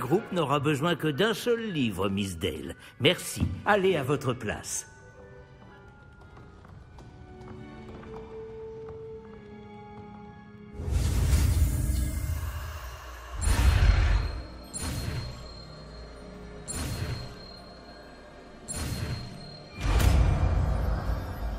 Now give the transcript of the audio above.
groupe n'aura besoin que d'un seul livre, Miss Dale. Merci. Allez à votre place.